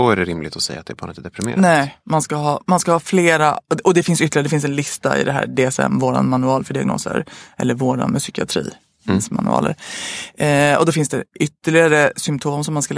är det rimligt att säga att det barnet är deprimerat? Nej, man ska ha, man ska ha flera, och det finns ytterligare, det finns en lista i det här DSM, våran manual för diagnoser, eller våran med psykiatri, Mm. manualer. Mm. Eh, och då finns det ytterligare symptom som man ska